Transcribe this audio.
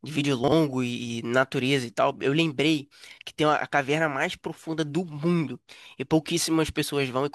de vídeo longo e, e natureza e tal, eu lembrei que tem a caverna mais profunda do mundo. E pouquíssimas pessoas vão, e